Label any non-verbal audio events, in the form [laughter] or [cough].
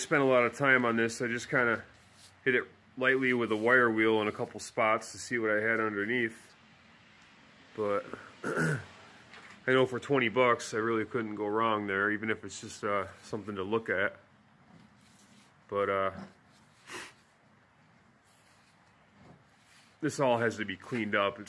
spent a lot of time on this. I just kind of hit it lightly with a wire wheel in a couple spots to see what I had underneath. But [clears throat] I know for 20 bucks, I really couldn't go wrong there, even if it's just uh, something to look at. But uh, this all has to be cleaned up.